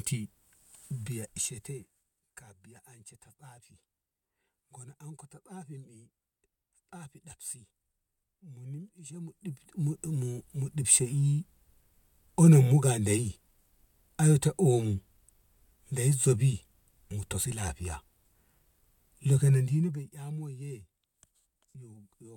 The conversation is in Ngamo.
biye shete ka biya an ce ta tsafi gona an ko ta tsafin i tsafi ɗafsi mu ɗifshe i ummu ga deyyi ana ta omu dei zobi mo tosi lafiya lo ko dalo din be e amu wai ye yo